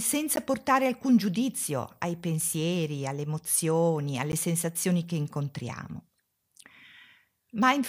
senza portare alcun giudizio ai pensieri, alle emozioni, alle sensazioni che incontriamo. Mindful